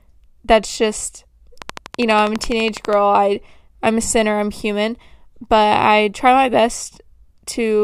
that's just you know, I'm a teenage girl. I I'm a sinner, I'm human, but I try my best to